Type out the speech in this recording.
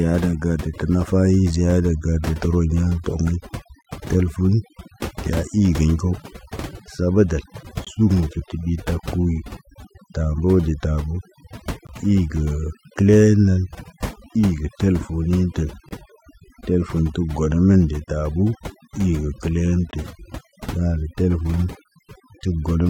ziyada gada tafayi ziyada gadato toroɲa tə ogmaɲ. Teləfun, ya igiɲ ko, sabadal, suuk mutuk kiɓi takuyi. Taboŋ de tabo, iigə kəle nan, ig teləfoni tə, teləfon tə goɗemen de tabu, igə kileene. Laale teləfun, təgonmen